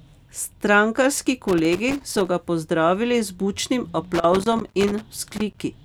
Strankarski kolegi so ga pozdravili z bučnim aplavzom in vzkliki: